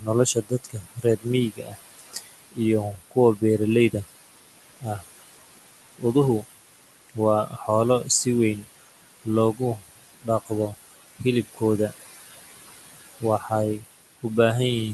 nolosha dadka reer miyiga ah iyo kuwa beeraleyda ah. Iduhu waa xoolo si weyn loogu dhaqdo hilibkooda, caanahooda, iyo dhogortooda, gaar ahaan meelaha ay cimiladu u oggol tahay. Dhaqashada iduhu waxay u baahan